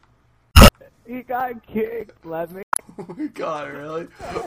He got kicked, Lemmy. oh my god, really?